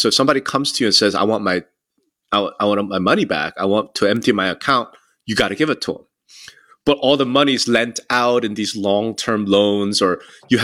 So if somebody comes to you and says, "I want my, I, I want my money back. I want to empty my account," you got to give it to them. But all the money is lent out in these long-term loans, or you